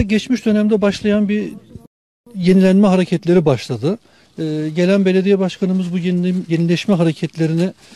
geçmiş dönemde başlayan bir yenilenme hareketleri başladı. Ee, gelen belediye başkanımız bu yenileşme hareketlerini